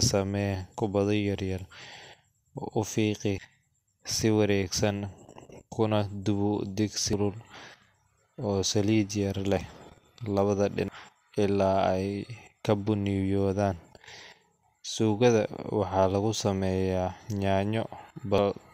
samee kubbado yaryar, u fiiqi si wareegsan, kuna dubo digsi kulul oo saliid yar leh labada dhinac ilaa ay ka bunniyahaadaan. Suugada waxaa lagu sameeyaa yaanyo, basal,